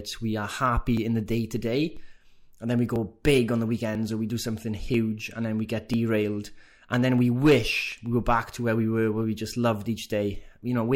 We are happy in the day to day. And then we go big on the weekends or we do something huge and then we get derailed. And then we wish we were back to where we were, where we just loved each day. You know,